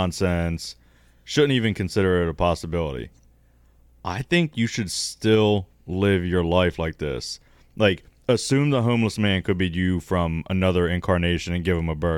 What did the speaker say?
nonsense. Shouldn't even consider it a possibility. I think you should still live your life like this. Like, assume the homeless man could be you from another incarnation and give him a